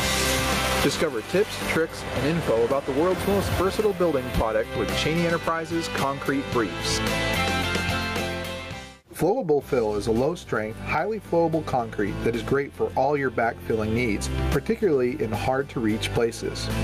Discover tips, tricks, and info about the world's most versatile building product with Chaney Enterprises Concrete Briefs. Flowable fill is a low strength, highly flowable concrete that is great for all your backfilling needs, particularly in hard to reach places.